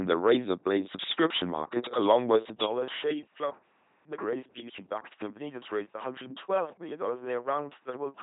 in the razor blade subscription market, along with Dollar Shave Club. The Grace Beauty backed company has raised $112 million in a round that will